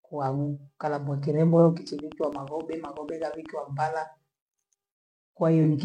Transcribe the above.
kwanu kalavua kirobo kichiguki wamavobe na gobe waviki wambala, kwaiyo